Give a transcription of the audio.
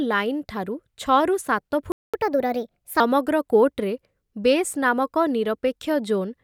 ଠାରୁ ଛଅରୁ ସାତ ଫୁଟ ଦୂରରେ, ସମଗ୍ର କୋର୍ଟରେ, ବେସ୍ ନାମକ ନିରପେକ୍ଷ ଜୋନ୍